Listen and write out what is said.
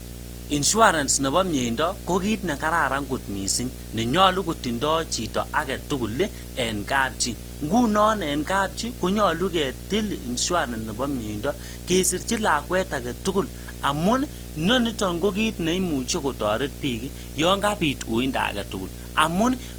Insurance nebo miyeindo ko kiit nekararan kot mising' nenyolu kotindoi kotindoi chito agetugul eng' kapchai ngunon eng' kapchai konyolu ketil insurance nebo miyeindo kesirchin lakwet agetugul amu neniton ko kiit neimuchei kotoret biik yon kabit uinda agetugul amu